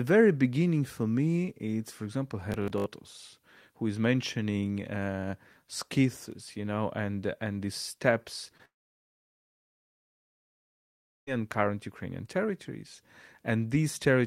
the very beginning for me, it's, for example, Herodotus, who is mentioning uh, you know, and, and the steppes, Ukrainian, current Ukrainian territories, and these territories